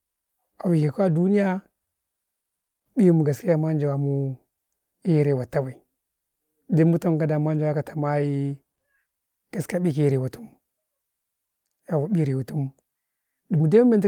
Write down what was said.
'ye kau a duniya eh mu jire mu'eh riwau ka duta bay, dan mu tamkau majama ka tamaye jireriwatun, eh riwatun mundai mun mantaka